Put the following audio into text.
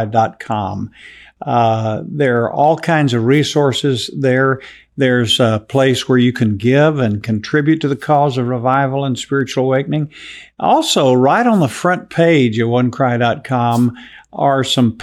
onecry.com. Uh, there are all kinds of resources there. There's a place where you can give and contribute to the cause of revival and spiritual awakening. Also, right on the front page of onecry.com are some